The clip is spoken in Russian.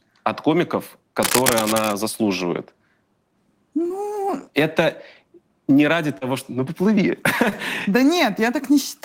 от комиков, который она заслуживает. Ну... Это не ради того, что... Ну, поплыви. Да нет, я так не